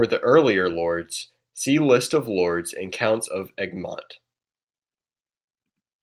the earlier lords, see List of Lords and Counts of Egmont.